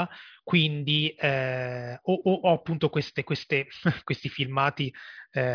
quindi eh, ho, ho, appunto queste, queste, questi filmati eh,